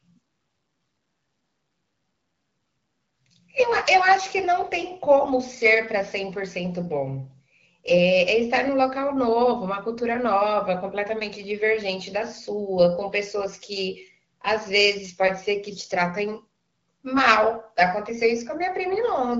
Eu, a- eu acho que não tem como ser para 100% bom. É, é estar num local novo, uma cultura nova, completamente divergente da sua, com pessoas que às vezes pode ser que te tratem mal. Aconteceu isso com a minha prima em Londres.